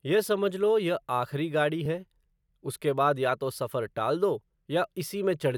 यह समझ लो, यह आखरी गाड़ी है, उसके बाद या तो सफ़र टाल दो, या इसी में चढ़